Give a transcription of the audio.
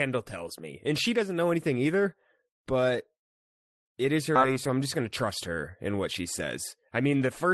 Kendall tells me, and she doesn't know anything either. But it is her body, so I'm just going to trust her in what she says. I mean, the first